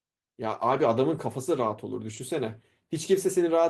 Ya abi adamın kafası rahat olur düşünsene. Hiç kimse seni rahatsız